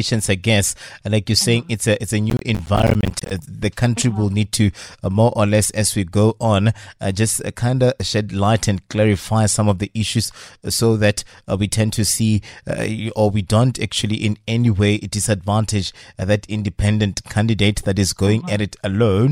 again, mess. Like you're saying, mm-hmm. it's a it's a new environment. Uh, the country will mm-hmm. need to uh, more or less as we go on, uh, just kind of shed light and clarify some of the issues so that we tend to see or we don't actually in any way disadvantage that independent candidate that is going mm-hmm. at it alone